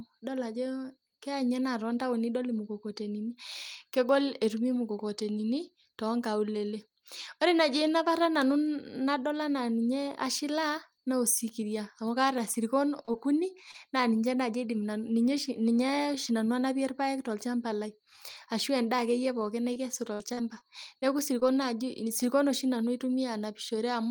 idol ajo keya inye naa tontaoni idol imukokotenini kegol etumi imukokotenini tonkaulele ore naaji enapata nanu nadol anaa ninye ashilaa naa osikiria amu kaata isirkon okuni naa ninche naaji aidim nanu ninche oshi ninye oshi nanu anapie irpayek tolchamba lai ashu endaa akeyie pookin naikesu tolchamba lai ashu endaa akeyie pookin naikesu tolchamba neeku isirkon oshi nanu aitumia anapishore amu